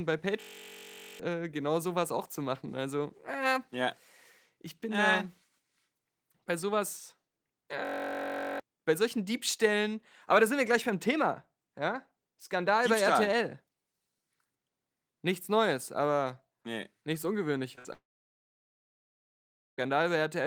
bei Patreon äh, genau sowas auch zu machen. Also, äh, ja. ich bin äh. da bei sowas, äh, bei solchen Diebstählen, aber da sind wir gleich beim Thema, ja? Skandal Diebstahl. bei RTL. Nichts Neues, aber. Nee. Nichts Ungewöhnliches, Skandal bei RTL